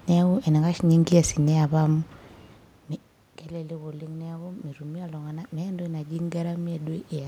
neeku eneikash ninye inkiasin eapa amuu mi kelelek oleng' neeku mitumia iltung'ana meeta entoki naji ingaramia duo